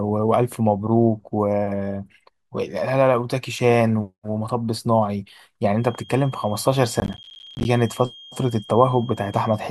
و... والف مبروك و... و- لا لا لا وزكي شان ومطب صناعي يعني انت بتتكلم في 15 سنة دي كانت فترة التوهج بتاعت أحمد